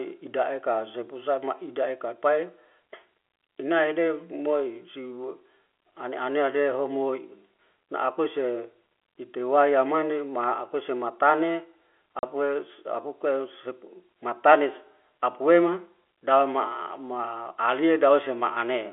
idaeka sepusai ma ida eka pai ina hede moi si ane anea dehomoi'i, na akuse ite wai yamani ma akuse matane apue apuke sepu matane apueme damama alie dawesema ma ane